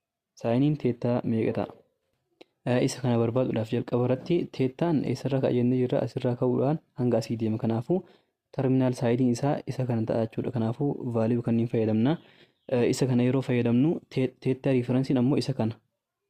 Saayiniin teettaa meeqa ta'a? Isa kana barbaaduudhaaf jalqaba irratti teettaan eessarra ka'a jennee ka'uudhaan hanga asii deema. isaa isa kana jechuudha. Isa kana yeroo fayyadamnu teettaa isa kana.